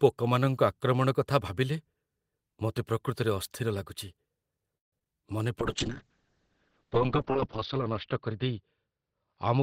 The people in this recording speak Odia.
ପୋକମାନଙ୍କ ଆକ୍ରମଣ କଥା ଭାବିଲେ ମୋତେ ପ୍ରକୃତରେ ଅସ୍ଥିର ଲାଗୁଛି। ମନେପଡ଼ୁଛି ନା, ପଙ୍ଗପାଳ ଫସଲ ନଷ୍ଟ କରିଦେଇ ଆମକୁ